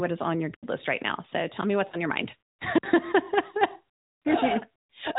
what is on your good list right now. So, tell me what's on your mind.